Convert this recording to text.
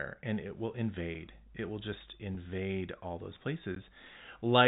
and it will invade. It will just invade all those places,